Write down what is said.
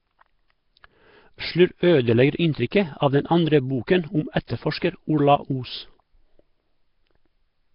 Slurv ødelegger inntrykket av den andre boken om etterforsker Orla Os.